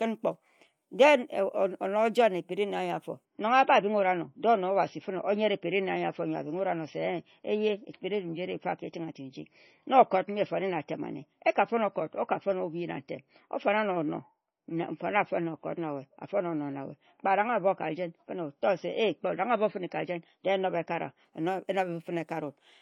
kan nkpo. Dehe onor ojowe na ekpiri nne ayor afor. nong a ba bing wut am, dehe okot abi ojowe na abho. Fun okot na nne, nne ayo aki fun okot na we. Kpe oranghe abho ka jen, otor fenne se, kpe aranghe abho kajen dehe enob ekari ye.